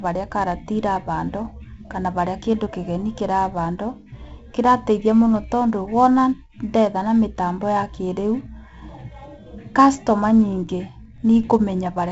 harĩa karati irahandwo na harĩa kĩndũ kĩgeni kĩrahandwo kĩrateithia mũno tondũ wona ndetha na mĩtambo ya kĩrĩu, customer nyingĩ nĩikũmenya harĩa